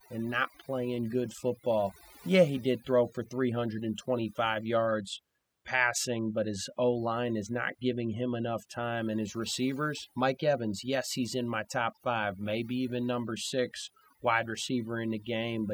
and not playing good football. Yeah, he did throw for 325 yards passing, but his O line is not giving him enough time. And his receivers, Mike Evans, yes, he's in my top five, maybe even number six wide receiver in the game, but